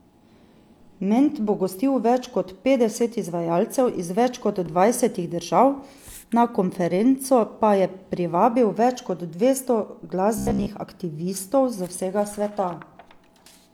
Ment bo gostil več kot petdeset izvajalcev iz več kot dvajsetih držav, na konferenco pa je privabil več kot dvesto glasbenih aktivistov z vsega sveta.